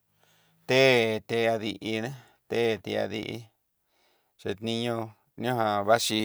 te té adiiniá té tiadí'i ché niño ñajan vaxhí